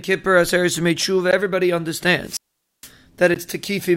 Kippur, Shuva, everybody understands that it's Tekifi